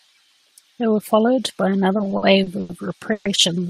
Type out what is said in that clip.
They were followed by another wave of repressions